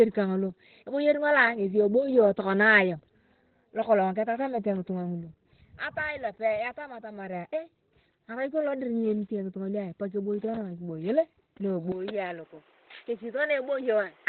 teni